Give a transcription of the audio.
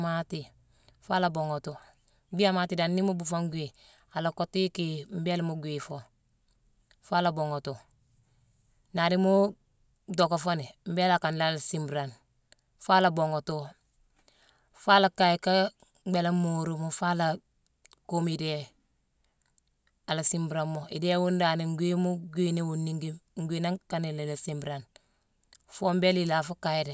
mate fo ala kgbunghoto, kgbii a mate dan ne bufo gwei ala koto ieige mbele mo gweifo fo ala kgbunghoto, nadi mo gdogofo ne mbele a kan la simran fa la kgbunghoto fa la kai ka mm kgbele nmoromo fa la ek koom idee, ala simran mo idee un dan gwei mo gwei mo ningi gwei nan kan le la simran fo mbele la fo kai dee